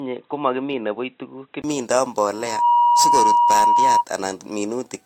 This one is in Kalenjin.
komokimine buch tuguk kimindo mbolea sikorut bandiat anan ko minutik